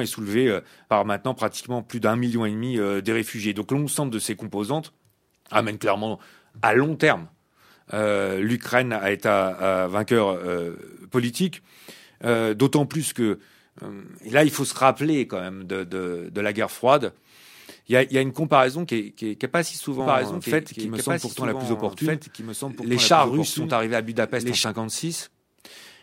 est soulevée par maintenant pratiquement plus d'un million et demi des réfugiés. Donc l'ensemble de ces composantes amène clairement à long terme l'Ukraine à être un vainqueur politique. D'autant plus que euh, et là, il faut se rappeler quand même de, la guerre froide. Il y, a, une comparaison qui n'est pas si souvent euh, faite, qui me semble pourtant la plus opportune. Les chars russes sont arrivés à Budapest en 1956.